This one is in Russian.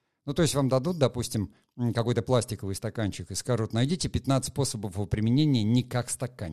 Ну, то есть вам дадут, допустим, какой-то пластиковый стаканчик и скажут, найдите 15 способов его применения не как стаканчика